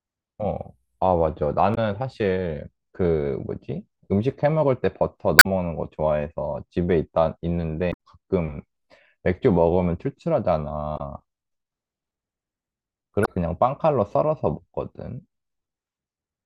어. 아, 맞아. 나는 사실 그 뭐지? 음식 해 먹을 때 버터 넣어 먹는 거 좋아해서 집에 있다 있는데 가끔 맥주 먹으면 출출하잖아. 그럴 그냥 빵칼로 썰어서 먹거든.